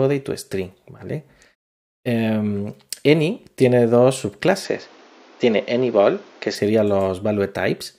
y toString. ¿vale? any em, tiene dos subclases. Tiene anyval, que serían los value types,